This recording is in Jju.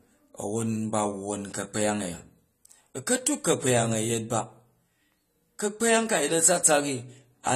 a̱wong ba wwon ka̱kpyang a̱ya, a̱katuk ka̱kpyanga yet ba, ka̱kpyang ka a̱ yet a̱tsatsak i